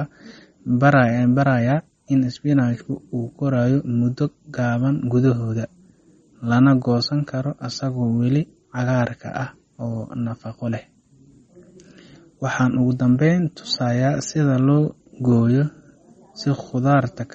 baranaya in spinach ka korayo muddo gaaban gudaheeda, lana goosan karo asagoo weli cagaarka ah oo nafaqo leh. Waxaan ugu dambeyn tusayaa sida loo gooyo si khudradda